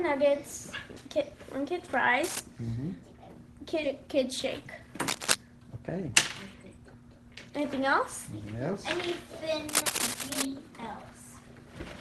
nuggets, kid, one kid fries, mm hmm kid, kid shake. Okay. Anything else? Anything else? Anything G else?